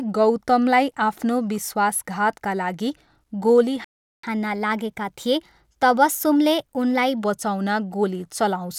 गौतमलाई आफ्नो विश्वासघातका लागि गोली हान्न लागेका थिए, तबस्सुमले उनलाई बचाउन गोली चलाउँछन्।